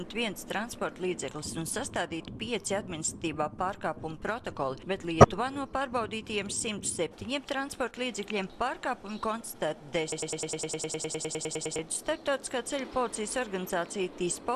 transporta līdzeklis un sastādīti 5 administratīvā pārkāpuma protokoli, bet Lietuvā no pārbaudītajiem 107 transporta līdzekļiem pārkāpumi konstatēti 10 reidus starptautiskā ceļa policijas organizācija TISPO